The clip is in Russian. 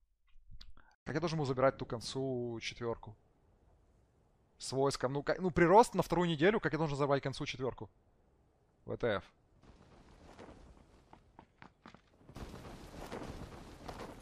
Как я должен был забирать ту концу четверку? С войском. Ну, как, ну, прирост на вторую неделю, как я должен забрать концу четверку? ВТФ.